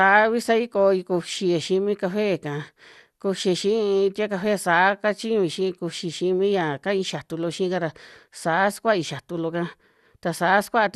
saa ví sai koi kuxia xi'i mi café ka kuxia xi cafe kuxia xi tia café sa kachiñui xi kuxi xi mi ya kai xatu lo xi ka ra saa skua'i xatu lo ka ta saa skua'a ti